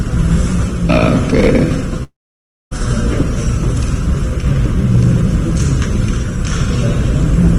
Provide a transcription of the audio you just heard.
Oke.